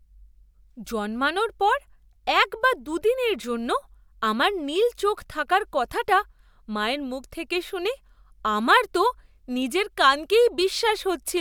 জন্মানোর পর এক বা দু'দিনের জন্য আমার নীল চোখ থাকার কথাটা মায়ের মুখ থেকে শুনে আমার তো নিজের কানকেই বিশ্বাস হচ্ছিল